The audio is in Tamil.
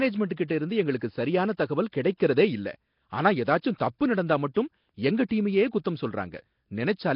மேனேஜ்மெண்ட்கிட்ட இருந்து எங்களுக்கு சரியான தகவல் கிடைக்கறதே இல்ல, ஆனா ஏதாச்சும் தப்பு நடந்தா மட்டும் எங்க டீமையே குத்தம் சொல்றாங்க, நினைச்சாலே